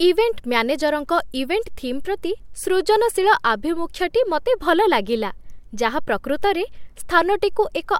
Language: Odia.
ଇଭେଣ୍ଟ ମ୍ୟାନେଜର୍‌ଙ୍କ ଇଭେଣ୍ଟ ଥିମ୍ ପ୍ରତି ସୃଜନଶୀଳ ଆଭିମୁଖ୍ୟଟି ମୋତେ ଭଲ ଲାଗିଲା, ଯାହା ପ୍ରକୃତରେ ସ୍ଥାନଟିକୁ ଏକ